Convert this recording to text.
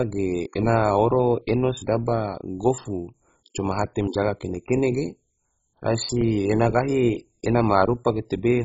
ge, ena oro eno sedaba gofu coma hate majaga kene kene ge, rasi ena gahi ena ma rupa ge tebe